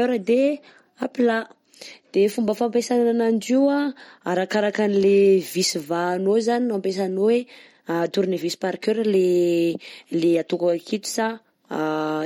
de aplat. De fomba fampiasana ananjy io a arakarakan'le visy vahanao zany no ampesanao hoe tournevis parker le le ataoko aketo sa